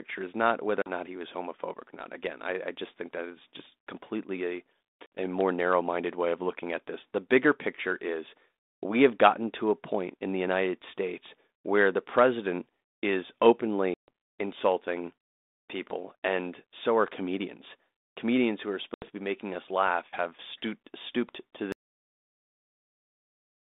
picture is not whether not he was homophobic or not. Again, I, I just think that is just completely a, a more narrow minded way of looking at this. The bigger picture is we have gotten to a point in the United States where the president is openly insulting people, and so are comedians. Comedians who are supposed to be making us laugh have stooped, stooped to